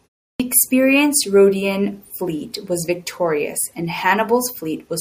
The experienced Rhodian fleet was victorious, and Hannibal's fleet was